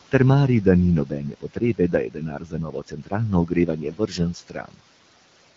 Trmari, da ni nobene potrebe, da je denar za novo centralno ogrevanje vržen stran.